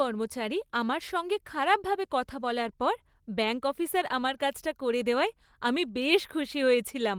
কর্মচারী আমার সঙ্গে খারাপভাবে কথা বলার পর ব্যাঙ্ক অফিসার আমার কাজটা করে দেওয়ায় আমি বেশ খুশি হয়েছিলাম।